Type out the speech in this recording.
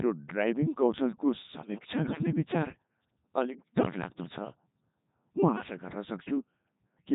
Driving कौशलको समीक्षा गर्ने विचार अलिक डरलाग्दो लाग्छ। म आशा गर्छु कि